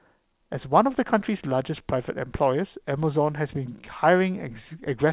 as one of the country's largest private employers Amazon has been hiring